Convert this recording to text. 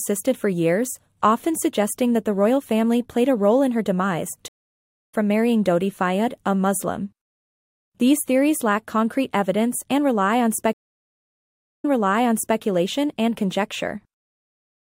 persisted for years, often suggesting that the royal family played a role in her demise to from marrying Dodi Fayed, a Muslim. These theories lack concrete evidence and rely on speculation and conjecture.